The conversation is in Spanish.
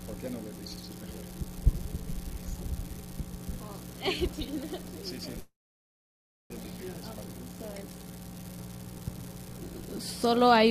¿Por qué no lo dices tú mejor? Oh. Sí, sí, Solo hay